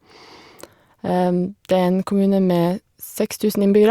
Det er en kommune med seks tusen innbyggere.